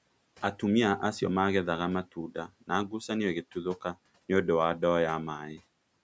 Atumia acio magethaga matunda na ngũcanio ĩgĩtuthũka nĩũndũ wa ndoo ya maĩ